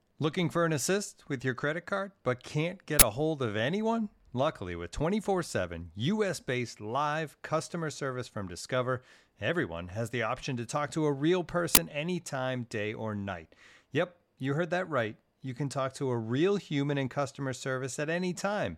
Looking for an assist with your credit card, but can't get a hold of anyone? Luckily, with 24 7 US based live customer service from Discover, everyone has the option to talk to a real person anytime, day or night. Yep, you heard that right. You can talk to a real human in customer service at any time.